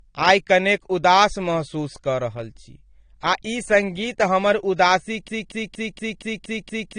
आइ कनेक उदास महसूस कऽ रहल छी आ ई सङ्गीत हमर उदासीकेँ